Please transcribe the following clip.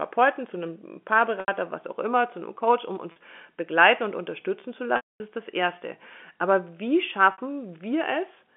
Therapeuten, zu einem Paarberater, was auch immer, zu einem Coach, um uns begleiten und unterstützen zu lassen. ist das Erste. Aber wie schaffen wir es,